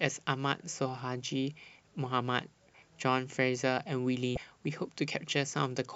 as Ahmad Sonhadji Mohamad John Fraser and Wee Lin We Hope to capture Some of The